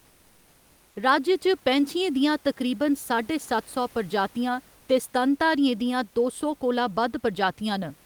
राज्य च पैंछियें दियां तकरीबन साढे सत्त सौ प्रजातियां ते स्तनधारियें दियां दो सौ कोला बद्ध प्रजातियां न।